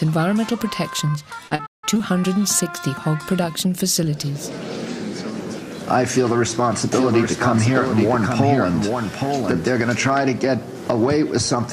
environmental protections at 260 hog production facilities. I feel the responsibility to come here and warn Poland that they're going to try to get away with something